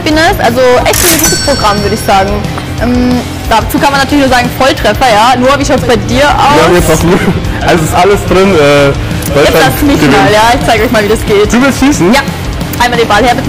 Happiness. Also echt ein gutes Programm, würde ich sagen. Ähm, dazu kann man natürlich nur sagen, Volltreffer, ja. Noah, wie schaut es bei dir aus? Wir haben getroffen. Also ist alles drin. Äh, Deutschland Jetzt mich gewinnt. mal, ja. Ich zeige euch mal, wie das geht. Du willst schießen? Ja. Einmal den Ball her, bitte.